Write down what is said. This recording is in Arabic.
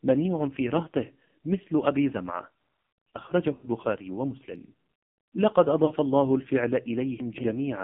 منيع في رهطه مثل أبي زمعة أخرجه البخاري ومسلم لقد أضاف الله الفعل إليهم جميعا